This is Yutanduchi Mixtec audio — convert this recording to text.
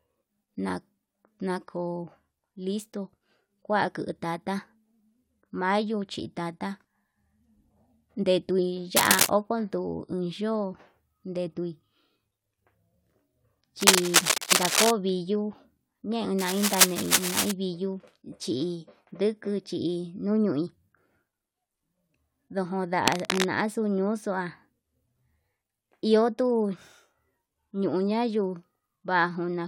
Nako'o listo kua kuu tata mayo chi tata, ndetui ya'á okondu yo'ó ndetui, chindako viyo'o ñenai tanei nai viyuu chí nduku chi nuñui ndojo nda'axu ñuxua iho tuu ñuña yuu vanjuna